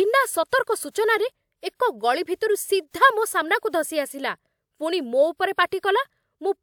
ବିନା ସତର୍କ ସୂଚନାରେ ଏକ ଗଳି ଭିତରୁ ସିଧା ମୋ ସାମ୍ନାକୁ ଧସି ଆସିଲା, ପୁଣି ମୋ ଉପରେ ପାଟି କଲା, ମୁଁ